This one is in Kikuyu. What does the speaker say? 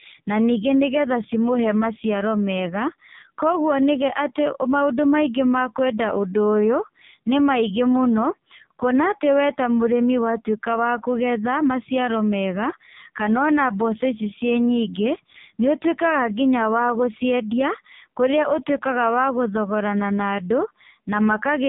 na ningĩ nĩgetha cimũhe maciaro mega. Koguo atĩ maũndũ maingĩ ma kwenda ũndũ ũyũ, nĩ maingĩ muno, kuona wee ta mũrimi watuĩka wa kũgetha maciaro mega, kana ona mboco ici citĩ nyingĩ, nĩ ũtuĩkaga nginya wa guciendia kũrĩa ũtuĩkaga wa gũthogorana na andũ, na makagĩra